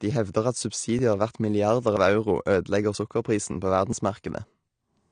De hevder at subsidier verdt milliarder av euro ødelegger sukkerprisen på verdensmarkedet.